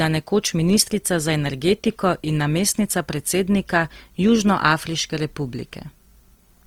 nekoč ministrica za energetiko in namestnica predsednika Južnoafriške republike.